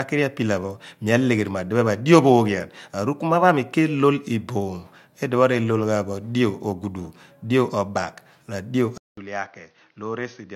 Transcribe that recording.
pakiri asipila pho mia legheri mo adiphe pho a dio opho ghian aruku muan pho ani kelool iboom idipho relool gha bo dio ogudu, dio obaak radio adule aake loor esi di